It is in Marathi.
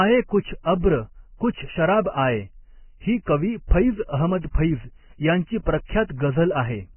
आये कुछ अब्र कुछ शराब आये ही कवी फ़ैज़ अहमद फ़ैज़ यांची प्रख्यात गझल आहे.